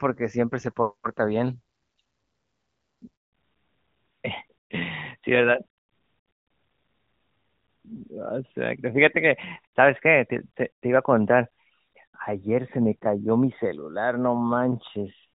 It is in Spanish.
porque siempre se porta bien. Sí, ¿verdad? Ah, O sea, que fíjate que, ¿sabes qué? Te, se- te iba a contar, ayer se me cayó mi celular, no manches,